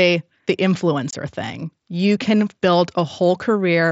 the influencer thing. You can build a whole career